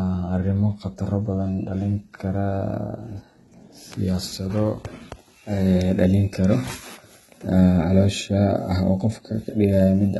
tamar darro, iyo xanuun caloosha ah oo qofka ka dhigaya mid